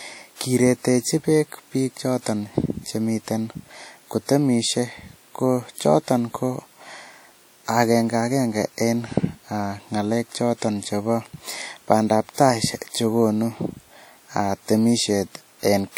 kiretechi beek biik choton chemiten kotemisie. Ko choton ko agenge agenge en ng'alechoton chebo bandaptaisiek chekonu temisiet en